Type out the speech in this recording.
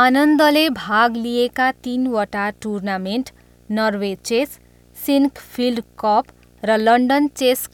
आनन्दले भाग लिएका तिनवटा tournament Norway Chess, Sinquefield Cup र लन्डन चेस